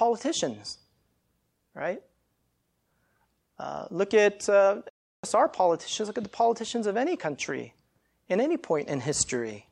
politicians, right? Uh, look at, uh, just our politicians, look at the politicians of any country in any point in history.